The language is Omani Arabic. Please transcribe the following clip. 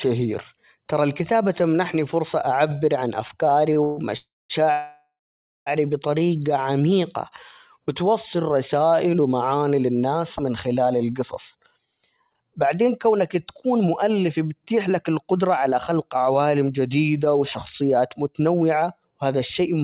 شهير؛ ترى الكتابة تمنحني فرصة أُعَبِّر عن أفكاري ومشاعري بطريجة عميقة، وتوصل رسائل ومعاني للناس من خلال الجصص، بعدين، كونك تكون مؤلف بِيتيح لك القدرة على خلق عوالم جديدة وشخصيات متنوعة، وهذا الشيء